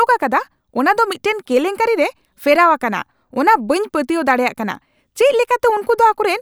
ᱟᱠᱟᱫᱟ ᱚᱱᱟ ᱫᱚ ᱢᱤᱫᱴᱟᱝ ᱠᱮᱞᱮᱝᱠᱟᱹᱨᱤ ᱨᱮ ᱯᱷᱮᱨᱟᱣ ᱟᱠᱟᱱᱟ ᱚᱱᱟ ᱵᱟᱹᱧ ᱯᱟᱹᱛᱭᱟᱹᱣ ᱫᱟᱲᱮᱭᱟᱜ ᱠᱟᱱᱟ ᱾ ᱪᱮᱠᱟ ᱞᱮᱠᱟᱛᱮ ᱩᱝᱠᱩ ᱫᱚ ᱟᱠᱚᱨᱮᱱ